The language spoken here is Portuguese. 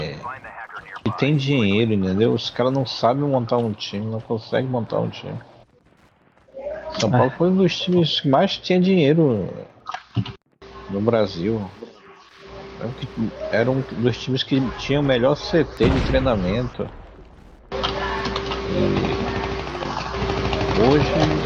e tem dinheiro, entendeu? Os caras não sabem montar um time, não conseguem montar um time. São Paulo é. foi um dos times que mais tinha dinheiro no Brasil. É era um dos times que tinha o melhor CT de treinamento. E hoje